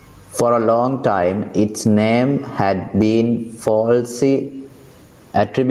For a long time, its name had been falsely